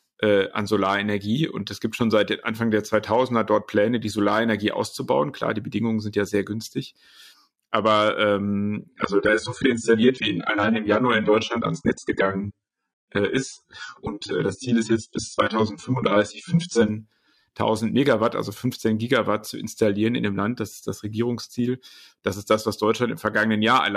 äh, an Solarenergie. Und es gibt schon seit Anfang der 2000er dort Pläne, die Solarenergie auszubauen. Klar, die Bedingungen sind ja sehr günstig. Aber ähm, also da ist so viel installiert, wie in, allein im Januar in Deutschland ans Netz gegangen äh, ist. Und äh, das Ziel ist jetzt bis 2035 15 1000 Megawatt, also 15 Gigawatt zu installieren in dem Land. Das ist das Regierungsziel. Das ist das, was Deutschland im vergangenen Jahr